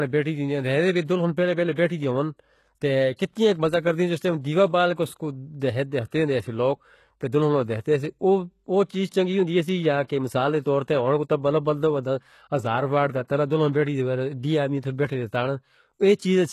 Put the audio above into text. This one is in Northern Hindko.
بیٹھی دیندے، اندھیرے بھی دلہن پہلے پہلے بیٹھی دیندے، تے کتنی ایک مزہ کردیں جس ٹیمہ دیوا بالک اس کو دہے دیکھتے ہیں، ہم سے لوگ، تے دلہنوں دیکھتے ہیں، اوہ چیز چنگی ہوندی ہے سی، یا کہ مثال دے طور پر، انہوں کو تب بالہ بالدہ، ہزار وار دا تلا دلہن بیٹھی دیندے، دیہاں میں تو بیٹھے دے تانے، اوہ چیز اچھی